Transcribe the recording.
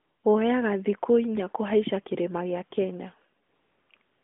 Woyaga thikũ inya kũhaica kĩrĩma gĩa Kenya